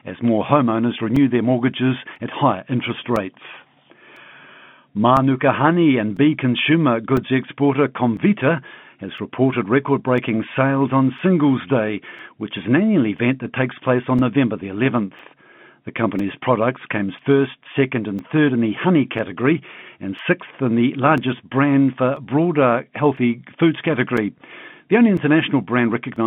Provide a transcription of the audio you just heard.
as more homeowners renew their mortgages at higher interest rates. Manuka honey and bee consumer goods exporter Comvita has reported record-breaking sales on Singles Day, which is an annual event that takes place on November the 11th. The company's products came first, second, and third in the honey category, and sixth in the largest brand for broader healthy foods category. The only international brand recognised